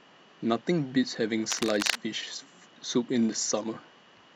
Nothing Beats having Sliced Fish Soup in The Summer